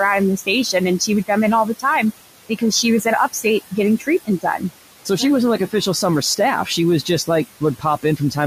around in the station. And she would come in all the time because she was at Upstate getting treatment done. So she wasn't like official summer staff. She was just like would pop in from time